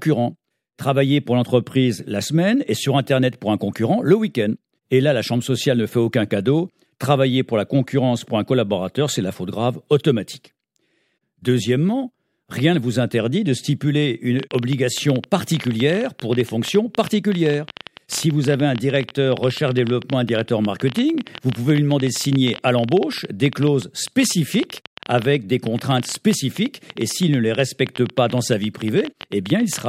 concurrent. Travailler pour l'entreprise la semaine et sur Internet pour un concurrent le week-end. Et là, la chambre sociale ne fait aucun cadeau. Travailler pour la concurrence pour un collaborateur, c'est la faute grave automatique. Deuxièmement, rien ne vous interdit de stipuler une obligation particulière pour des fonctions particulières. Si vous avez un directeur recherche-développement, un directeur marketing, vous pouvez lui demander de signer à l'embauche des clauses spécifiques avec des contraintes spécifiques et s'il ne les respecte pas dans sa vie privée, eh bien il sera